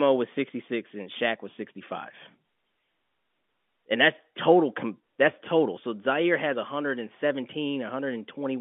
Mo was 66 and Shaq was 65. And that's total. Com- that's total. So Zaire has 117, 121,